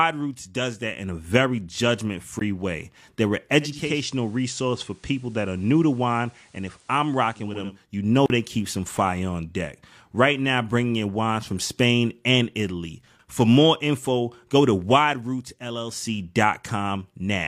Roots does that in a very judgment free way. They're an educational resource for people that are new to wine, and if I'm rocking with them, you know they keep some fire on deck. Right now, bringing in wines from Spain and Italy. For more info, go to widerootsllc.com now.